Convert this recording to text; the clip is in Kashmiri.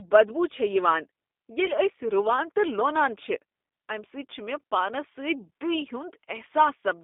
بدبو چھےٚ یوان ییٚلہ أسۍ رُوان تہٕ لونان چھ ، امہ سۭتۍ چھُ مےٚ پانس سۭتۍ دٕیہ ہُند احساس سپدان۔